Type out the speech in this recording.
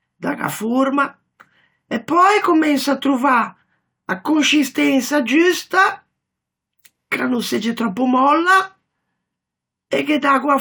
dâghe a forma, e pöi comenso à trovâ a conscistensa giusta, che a no segge tròppo mòlla, e ghe daggo a